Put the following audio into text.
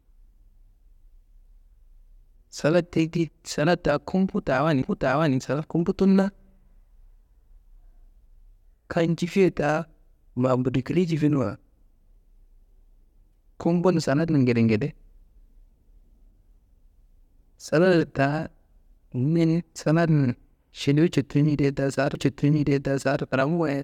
salad ti ti salad ta kumbu ta wani, salad kumbu tunna, kan njifiye taa ma mbudu kili njifi nuwa kumbu n salad nun ngedengede. Salad taa min salad nun šendiwiš cetunu ta salad kiram wayi